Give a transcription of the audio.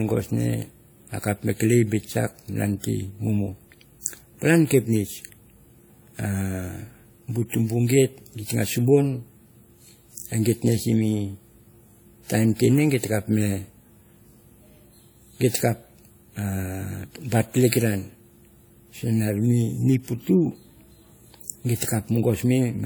minagos a kap no kelei bit kutch malan te mumu pian kepnitch be tumbu git ge suswong en git sim me time nge git kap no telikeraun sin en me puttu git kap no mongos ke